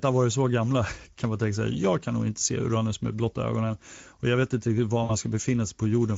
inte ha varit så gamla. Kan man tänka sig. Jag kan nog inte se Uranus med blotta ögonen. Och jag vet inte var man ska befinna sig på jorden